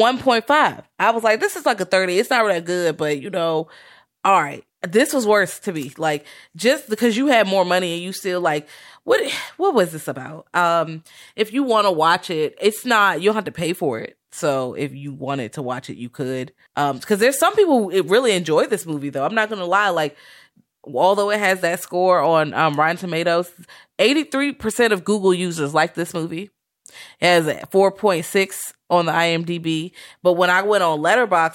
1.5. I was like, this is like a 30. It's not really good, but you know, all right. This was worse to me. Like just because you had more money and you still like what what was this about? Um if you want to watch it, it's not you'll have to pay for it. So if you wanted to watch it, you could. Um cuz there's some people who really enjoy this movie though. I'm not going to lie like although it has that score on um, Rotten Tomatoes, 83% of Google users like this movie. It has a 4.6 on the IMDb. But when I went on Letterboxd,